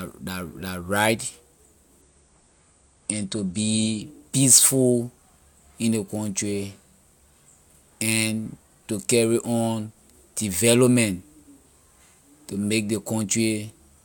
la la right and to be peaceful in ley country and to carry on development to make ley country